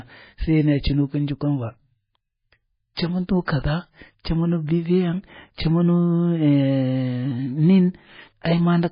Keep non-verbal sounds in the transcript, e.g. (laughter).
sai yaniya cuni khin njukwan va camu nu kaza camu nu BVN, camu nu (hesitation) NIN ai ma ndaka